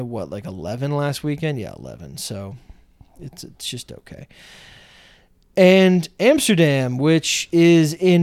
to what, like 11 last weekend? Yeah, 11. So it's it's just okay. And Amsterdam, which is in